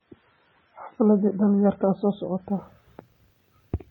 xafladee dhalinyarada soo socota?